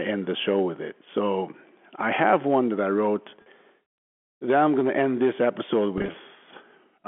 end the show with it. So I have one that I wrote that I'm going to end this episode with.